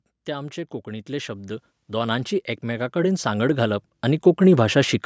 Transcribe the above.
ते आमचे कोंकणींतले शब्द, दोनांची एकामेकाकडेन सांगड घालप आनी कोंकणी भाशा शिकप